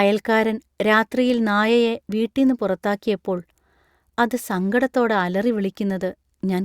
അയൽക്കാരൻ രാത്രിയിൽ നായയെ വീട്ടിന്ന് പുറത്താക്കിയപ്പോൾ അത് സങ്കടത്തോടെ അലറിവിളിക്കുന്നത് ഞാൻ